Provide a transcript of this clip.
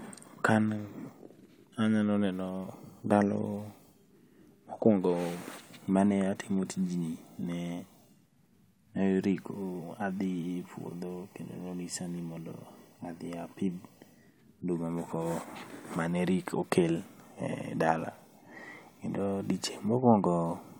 Kanyo anyalo neno ndalo mokuongo mane atimo tijni ne adhi puodho kendo nonyisa ni adhi apidh nduma moko mane okel e dala kendo odiochieng mokuongo